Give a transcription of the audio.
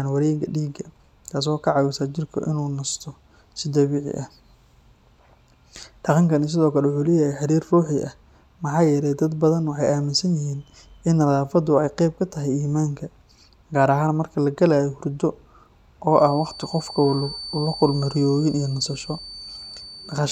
wareegga dhiigga, taasoo ka caawisa jirka inuu nasto si dabiici ah. Dhaqankani sidoo kale wuxuu leeyahay xiriir ruuxi ah, maxaa yeelay dad badan waxay aaminsan yihiin in nadaafaddu ay qeyb ka tahay iimaanka, gaar ahaan marka la galayo hurdo oo ah waqti qofka uu la kulmo riyooyin iyo nasasho. Dhaqashada